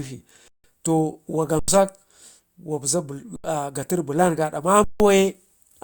tinkshi, to wa gamsak wabza ga tər blan gaada mamuwa ye